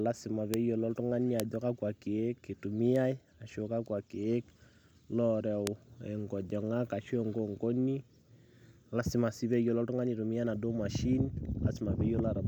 lasima peyiolo oltungani ajo kakwa kiekitumiay ashu kakwa kiek loreu inkojingak ashu enkoonkoni . Lasima sii peyiolo oltungani aitumia enaduoo machine, lasima peyiolo